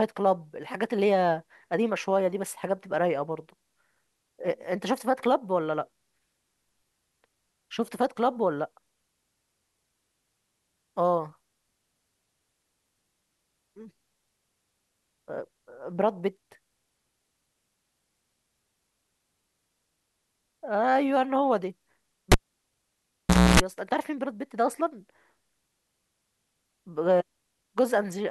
فايت كلاب الحاجات اللي هي قديمة شوية دي بس حاجات بتبقى رايقة برضه إيه، انت شفت فايت كلاب ولا لا شفت فايت كلاب ولا لا اه براد بيت ايوه ان هو دي يا اسطى انت عارف مين براد بيت ده اصلا ب- جوز أنج-